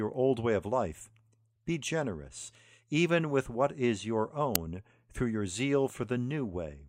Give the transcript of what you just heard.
your old way of life, be generous, even with what is your own, through your zeal for the new way.